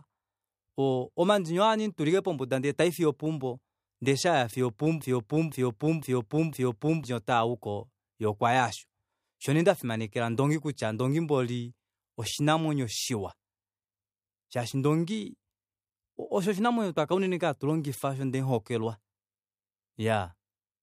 oo omandini oo ohandi mutulike aike pombuda ndee tai fiyo opeumbo yee eshi aya fiyo opeumbo omandini otaauko yee okwaya aasho osho nee ndafimanekela ndoongi kutya ndongi mboli oshinamwenyo shiwa shaashi ndoongi osho oshinamwenyo twakala unene hatu longifa shoo osho ndemuhokelwa iyaa